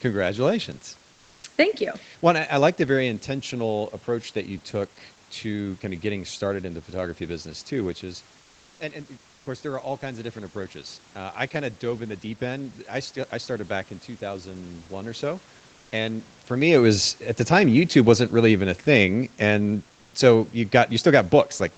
Congratulations. Thank you. Well, I, like the very intentional approach that you took to kind of getting started in the photography business too, which is, and, and of course, there are all kinds of different approaches. Uh, I kind of dove in the deep end. I, st- I started back in 2001 or so. And for me, it was at the time, YouTube wasn't really even a thing. And so you got you still got books like